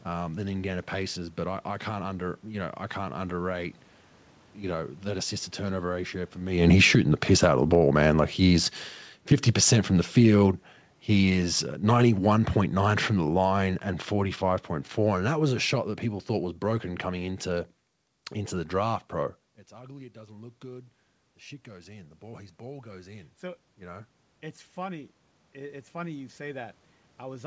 um, than Indiana Pacers. But I, I can't under, you know, I can't underrate, you know, that assist to turnover ratio for me. And he's shooting the piss out of the ball, man. Like he's 50% from the field. He is 91.9 from the line and 45.4. And that was a shot that people thought was broken coming into into the draft, bro. It's ugly. It doesn't look good. The shit goes in. The ball, his ball goes in. So you know, it's funny. It's funny you say that. I was